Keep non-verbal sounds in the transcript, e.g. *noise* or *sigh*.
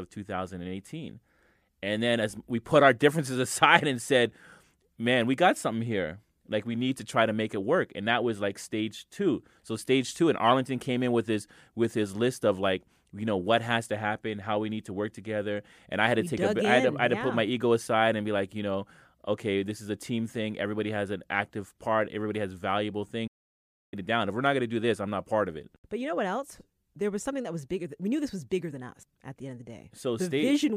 of 2018. And then as we put our differences *laughs* aside and said, man, we got something here. Like we need to try to make it work. And that was like stage two. So stage two, and Arlington came in with his with his list of like, you know, what has to happen, how we need to work together. And I had to you take a bit, I had, to, I had yeah. to put my ego aside and be like, you know, okay, this is a team thing. Everybody has an active part. Everybody has valuable things. laid it down. If we're not going to do this, I'm not part of it. But you know what else there was something that was bigger. Th- we knew this was bigger than us at the end of the day. So the state, vision